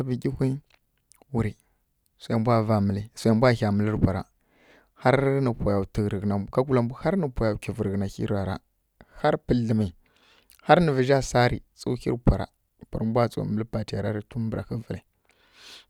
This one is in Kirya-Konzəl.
sǝghǝ mbǝ ghyi nǝ nggyihwi wurǝ. Swai mbwa va mǝlǝ swai mbwa hia mǝlǝ rǝ va ra, harǝ nǝ pwaya twi kyivǝ rǝ ghǝn hyi ra ra harǝ pǝdlǝmǝ harǝ nǝ vǝzha saǝ tsǝw hyi rǝ pwara pwarǝ mbwa tsǝw mǝlǝ patiya ra rǝ tun mbǝra hǝvǝlǝ,